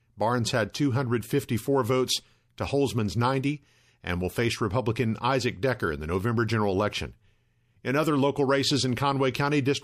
Barnes had 254 votes to Holzman's 90 and will face Republican Isaac Decker in the November general election. In other local races in Conway County, District